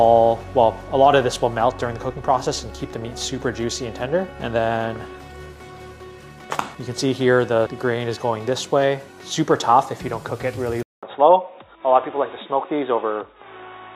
all, well, a lot of this will melt during the cooking process and keep the meat super juicy and tender. And then you can see here the, the grain is going this way. Super tough if you don't cook it really low and slow. A lot of people like to smoke these over